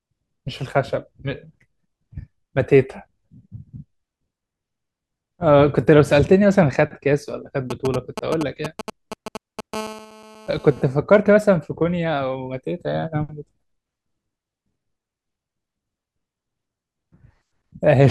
مش الخشب م- ماتيتا آه كنت لو سألتني مثلا خد كاس ولا خد بطولة كنت أقول لك يعني كنت فكرت مثلا في كونيا أو ماتيتا يعني ايش